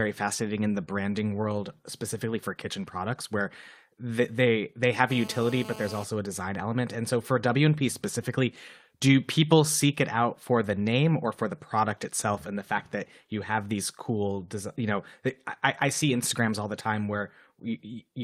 very fascinating in the branding world, specifically for kitchen products, where they they have a utility, but there's also a design element. And so for W&P specifically, do people seek it out for the name or for the product itself and the fact that you have these cool design? You know, I, I see Instagrams all the time where you, you